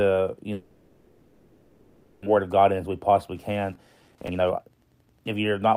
to you word of god in as we possibly can and you know if you're not